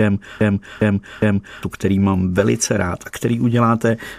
který mám velice rád a který uděláte